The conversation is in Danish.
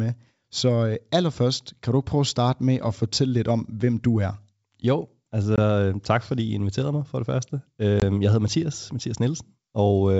med. Så øh, allerførst, kan du prøve at starte med at fortælle lidt om, hvem du er? Jo, altså øh, tak fordi I inviterede mig for det første. Øh, jeg hedder Mathias, Mathias Nielsen, og